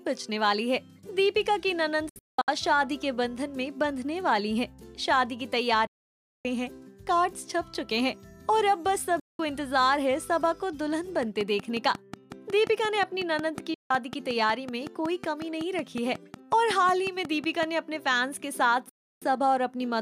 बचने वाली है दीपिका की ननंद सबा शादी के बंधन में बंधने वाली है शादी की तैयारियां गई हैं, कार्ड्स छप चुके हैं और अब बस सभी को इंतजार है सबा को दुल्हन बनते देखने का दीपिका ने अपनी ननद की शादी की तैयारी में कोई कमी नहीं रखी है और हाल ही में दीपिका ने अपने फैंस के साथ सभा और अपनी